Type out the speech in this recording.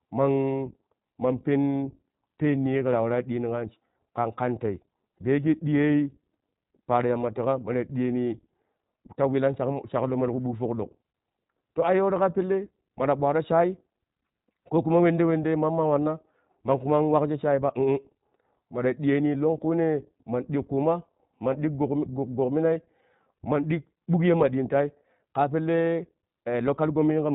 man, man pen peen niyo kɛ ta waraa ɗiyoni kan kan tei da yake ɗiyooi paaro yamma teƙa ma ta diyoni ta wilan shkloma ti ƙu ɓuƙ foƙiɗok to a yooro kaa pelle ma ta ɓwaaro shaai ko kuma wendei mam ma wanna man kuman wakjo shaai ba ma ta diyoni longkunee man ɗik ƙuma ɗik gok gokminai man ɗik ɓuk ye ma ɗiin ti tai ka pellee lokal gommen ye kama